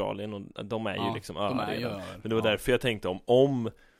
Australien och de är ju liksom öar. Men det var därför jag tänkte om, om